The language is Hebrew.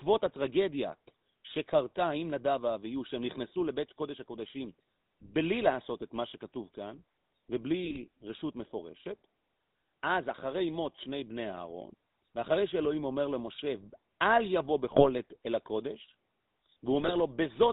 הטרגדיה שקרתה עם נדב ואביהו, שהם נכנסו לבית קודש הקודשים בלי לעשות את מה שכתוב כאן, ובלי רשות מפורשת, אז אחרי מות שני בני אהרון, ואחרי שאלוהים אומר למשה, אל יבוא בכל עת אל הקודש, והוא אומר לו, בזאת